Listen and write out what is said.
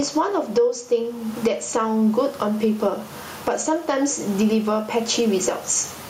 is one of those thing that sound good on paper but sometimes deliver patchy results